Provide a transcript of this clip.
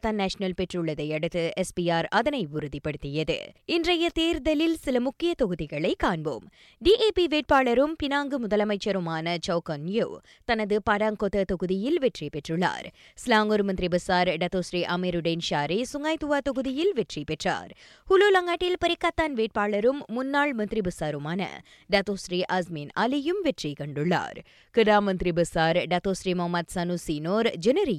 national பெற்றுள்ளதை அடுத்து SPR அதனை உறுதிப்படுத்தியது இன்றைய தேர்தலில் சில முக்கிய தொகுதிகளை காண்போம் டிஏபி வேட்பாளரும் பினாங்கு முதலமைச்சருமான சௌகன் யூ தனது படாங்கொத்த தொகுதியில் வெற்றி பெற்றுள்ளார் ஸ்லாங்கூர் மந்திரி பசார் டத்தோஸ்ரீ அமீருடேன் ஷாரே சுங்காய்துவா தொகுதியில் வெற்றி பெற்றார் ஹுலுலங்காட்டில் பரிகத்தான் வேட்பாளரும் முன்னாள் மந்திரி பசாருமான டத்தோஸ்ரீ அஸ்மின் அலியும் வெற்றி கண்டுள்ளார் Kedah Menteri Besar Dato' Sri Muhammad Sanusi கட்சியினோர் ஜெனரியில்